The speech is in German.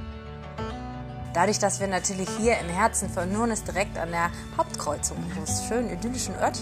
Dadurch, dass wir natürlich hier im Herzen von Nurnes direkt an der Hauptkreuzung unseres schönen idyllischen Örtchens